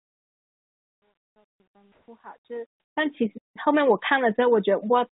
上也是看了很多人说评分不好，就是但其实后面我看了之后，我觉得哇，